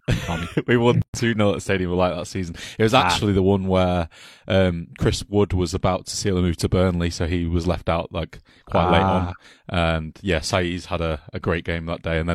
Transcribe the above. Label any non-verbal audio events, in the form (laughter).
Then (laughs) we won two 0 at Stadium like that season. It was ah. actually ah. the one where um, Chris Wood was about to seal a move to Burnley, so he was left out like quite ah. late on. Ah. And yeah, Saiz had a, a great game that day, and